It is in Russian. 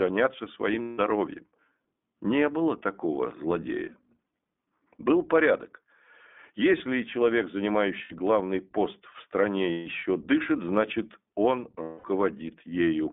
заняться своим здоровьем? Не было такого злодея. Был порядок. Если человек, занимающий главный пост в стране, еще дышит, значит, он руководит ею.